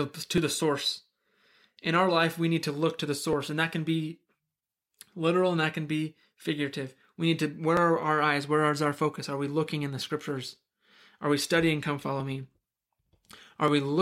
to the source. In our life, we need to look to the source, and that can be literal and that can be figurative. We need to where are our eyes? Where is our focus? Are we looking in the scriptures? Are we studying come follow me? Are we